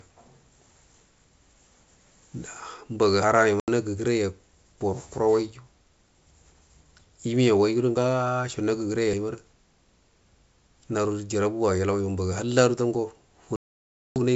muaga hara ima nagəgərai agə borə kurawai ime wai ga gada ngasho nagəgərai lai marə naruni jirabuwa ilai yo mbaga hallado dango